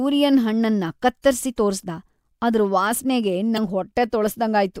Durian ಹಣ್ಣನ್ನ ಕತ್ತರ್ಸಿ ತೋರ್ಸ್ದ‌, ಅದ್ರ್‌ ವಾಸ್ನೆಗೇ ನಂಗ್‌ ಹೊಟ್ಟೆ ತೊಳಸ್ದಂಗಾಯ್ತು.